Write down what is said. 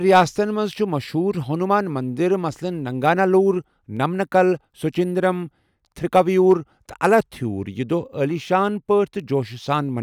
رِیاستن منٛزچھِ مشہوٗر ہنوٗمان منٛدر مثلاً ننٛگانہ لوٗر، نمَہٕ کَل، سُچِنٛدرَم، تِھرکاوِیوُر تہٕ اَلاتِھیوُر یہِ دۄہ عٲلی شان پٲٹھۍ تہٕ جوشہٕ سان